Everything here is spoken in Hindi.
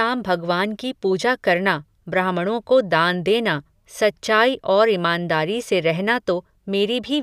शाम भगवान की पूजा करना ब्राह्मणों को दान देना, सच्चाई और ईमानदारी से रहना तो मेरी भी